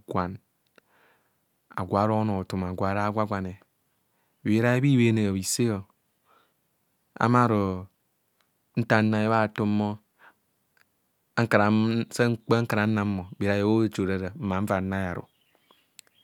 agwo ara onoothum, agwo araa gwagwane, bhirai hojo orara ma nva nrai aru.